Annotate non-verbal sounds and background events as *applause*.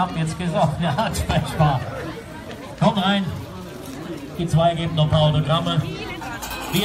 ab. Jetzt gesagt, auch *laughs* der ansprechbar. Kommt rein. Die zwei geben noch ein paar Autogramme. Wir